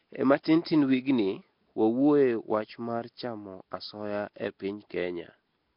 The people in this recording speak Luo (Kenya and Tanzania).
e matin tin wigni, wawuoye wachmar chamo asoya e piny kenya